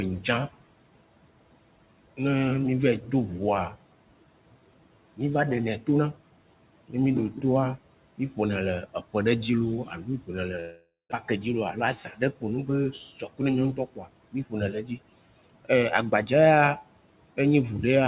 enyi tsã, ne mi va yi do ʋua, mi va ɖenɛ tona. Ne mi ɖe toa, mi ƒone le eƒe ɖe dzi loo alo mi ƒone le pacques dzi loo, alo azã ɖe kpo, ne gbe sɔkuɖe mia ŋ'tɔ kpoa, mi ƒone le dzi. agbadza ya, enyi ʋu ɖea,